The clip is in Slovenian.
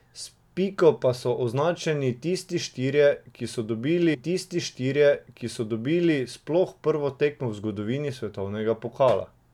S piko pa so označeni tisti štirje, ki so dobili sploh prvo tekmo v zgodovini svetovnega pokala.